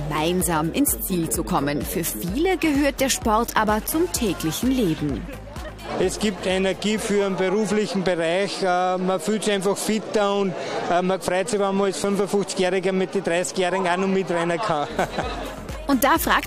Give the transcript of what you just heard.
gemeinsam ins Ziel zu kommen. Für viele gehört der Sport aber zum täglichen Leben es gibt Energie für den beruflichen Bereich. Äh, man fühlt sich einfach fitter und äh, man freut sich, wenn man als 55-Jähriger mit den 30-Jährigen auch noch mitrennen kann. Und da fragt